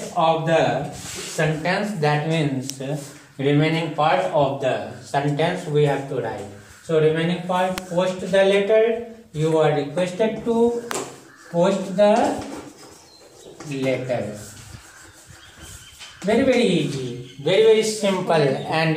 of the sentence that means remaining part of the sentence we have to write so remaining part post the letter you are requested to post the letter very very easy very very simple and